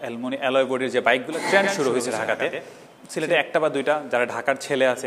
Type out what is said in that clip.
অ্যালমোনি alloy বডির যে বাইকগুলো ট্রেন্ড শুরু হয়েছে ঢাকাতে সিলেটে একটা বা দুইটা যারা ঢাকার ছেলে আছে